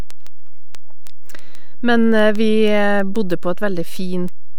Men vi bodde på et veldig fint...